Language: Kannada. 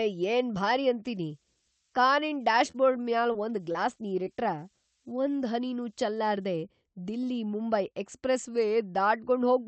ಏನ್‌ ಭಾರಿ ಅಂತೀನಿ! ಕಾರಿನ್ ಡ್ಯಾಶ್ಬೋರ್ಡ್‌ ಮ್ಯಾಲ್ ಒಂದ್ ಗ್ಲಾಸ್ ನೀರಿಟ್ರ ಒಂದ್ ಹನಿನೂ ಚಲ್ಲಾರ್ದೇ ದಿಲ್ಲಿ-ಮುಂಬೈ ಎಕ್ಸ್ಪ್ರೆಸ್ವೇ ದಾಟಗೊಂಡ್ಹೋಗ್ಬೌದಲೇ.